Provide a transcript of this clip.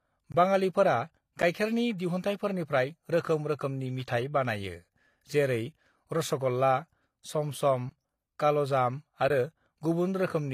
"बाङालिफोरा गायखेरनि दिहुनथायफोरनिफ्राय रोखोम रोखोमनि मिथाइ बानायो, जेरै रश'गल्ला, चमचम, काल'जाम आरो गुबुन रोखोमनि